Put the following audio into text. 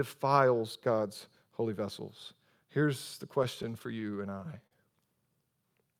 defiles God's holy vessels. Here's the question for you and I.